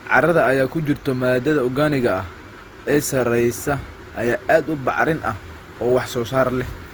Carrada ay ku jirto maadada organic-ga ah ee sareysa ayaa aad u bacrin ah oo wax soo saar leh.